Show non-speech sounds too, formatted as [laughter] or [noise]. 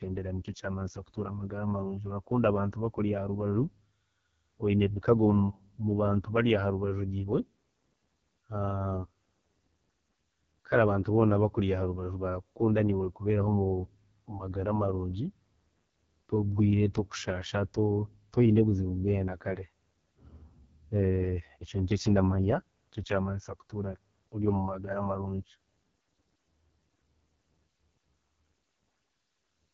orikukyenderamu nikyo kirabaasa kukora amagara marungi, oyine emikago orakunda abantu abakuri aharubaju, oyine emikago mubantu abari aharubaju niiwe, [hesitation] kare abantu boona abakuri aharubaju barakukunda niiwe orikubeeraho omumagara marungi, torwiire, torikushaasha, toyine buzibu bwoona kare, ekyo nikyo eki ndamanya ekyokutuura ori omumagara marungi